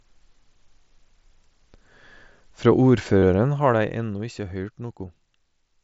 Frå ordføraren har dei enno ikkje høyrt noko.